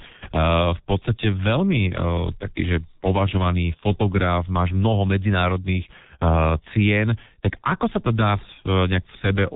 uh, v podstate veľmi uh, taký, že považovaný fotograf, máš mnoho medzinárodných uh, cien, tak ako sa to dá v, nejak v sebe